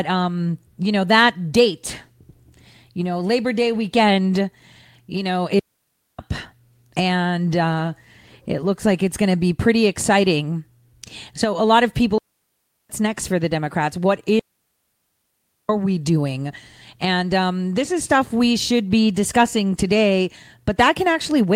um, you know, that date, you know, Labor Day weekend, you know, is up. And, uh, it looks like it's going to be pretty exciting. So, a lot of people what's next for the Democrats? What is are we doing? And um, this is stuff we should be discussing today, but that can actually